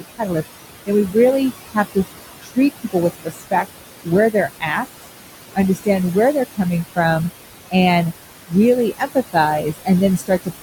a catalyst, then we really have to treat people with respect where they're at, understand where they're coming from, and really empathize, and then start to